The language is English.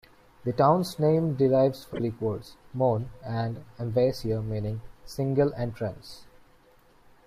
The town's name derives from Greek words, "mone" and "emvasia", meaning "single entrance".